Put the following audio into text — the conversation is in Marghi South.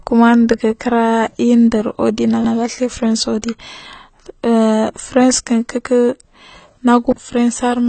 kokuma mduku kura dur wodi ga theya friends wodi ah friends ku ku naguma friends